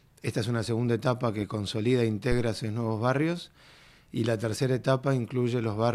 Esta es una segunda etapa que consolida e integra esos nuevos barrios. Y la tercera etapa incluye los